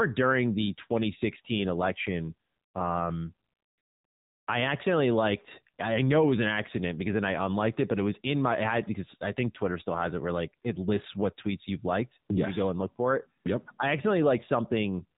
during the 2016 election, um, I accidentally liked. I know it was an accident because then I unliked it, but it was in my. I had because I think Twitter still has it where like it lists what tweets you've liked. Yes. You go and look for it. Yep. I accidentally liked something